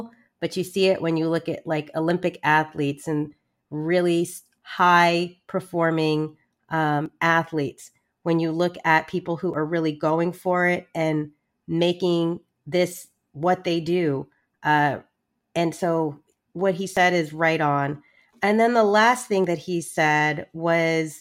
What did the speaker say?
but you see it when you look at like Olympic athletes and really high performing um, athletes. When you look at people who are really going for it and making this what they do. Uh, and so what he said is right on. And then the last thing that he said was